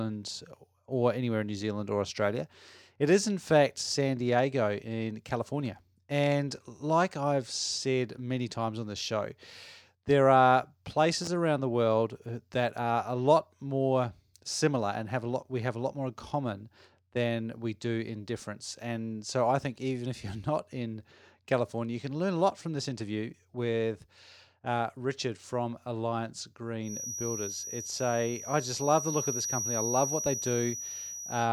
Auckland or anywhere in New Zealand or Australia. It is, in fact, San Diego in California. And like I've said many times on this show, there are places around the world that are a lot more similar and have a lot we have a lot more in common than we do in difference. And so I think even if you're not in California, you can learn a lot from this interview with uh, Richard from Alliance Green Builders. It's a I just love the look of this company. I love what they do. Uh,